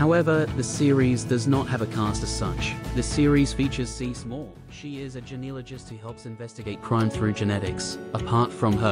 However, the series does not have a cast as such. The series features CeCe Moore. She is a genealogist who helps investigate crime through genetics. Apart from